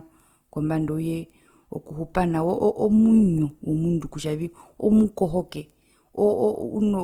kombanda ouye okuhupa nawa omwinyo womundu kutjavii omukohoke oo oo unoo